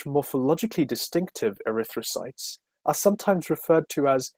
morphologically distinctive erythrocytes are sometimes referred to as